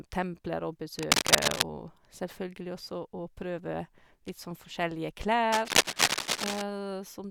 Templer å besøke og selvfølgelig også å prøve litt sånn forskjellige klær som